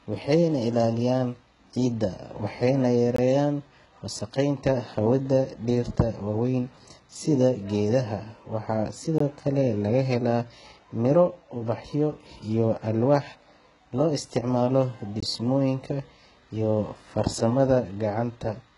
waxay ilaalinayaan ciidda, waxayna yareeyaan wasakheynta hawada. Dhirta waaweyn sida geedaha waxaa sidoo kale laga helaa miro, ubaxyo iyo alwaax loo isticmaalo dhismooyinka iyo farsamada gacanta.